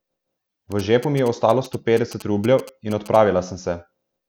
V žepu mi je ostalo sto petdeset rubljev in odpravila sem se.